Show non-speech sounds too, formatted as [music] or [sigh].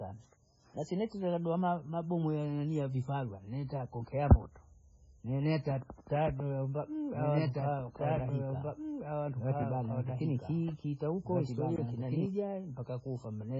sana, basi netizolagu la [hesitation] mabomu ya [hesitation] ya nanii ya vifaru netakonkea moto, nieneta taduoga [hesitation] hawa tukaa kawadahika, wati bana kinikii kitahuko historia kinaniga mpaka kufa minei,